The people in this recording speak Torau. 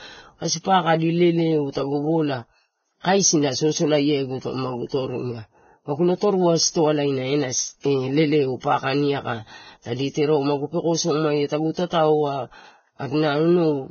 kasi paka adi leleu tagu bola, kaisina sosoladiediato magu toria magu toru astoalaina leleu en paka, niaka tadi tereau magu pekosomaia tagu tataoa adina onou